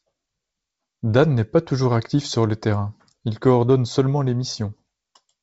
Dan n'est pas toujours actif sur le terrain, il coordonne seulement les missions.